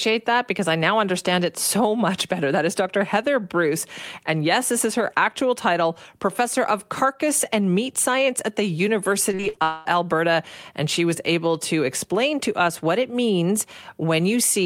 that because I now understand it so much better. That is Dr. Heather Bruce. And yes, this is her actual title Professor of Carcass and Meat Science at the University Alberta. And she was able to explain to us what it means when you